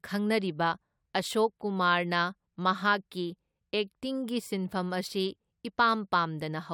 ꯈꯪꯅꯔꯤꯕ ꯑꯁꯣꯛ ꯀꯨꯃꯥꯔꯅ ꯃꯍꯥꯛꯀꯤ ꯑꯦꯛꯇꯤꯡꯒꯤ ꯁꯤꯟꯐꯝ ꯑꯁꯤ ꯏꯄꯥꯝ ꯄꯥꯝꯗꯅ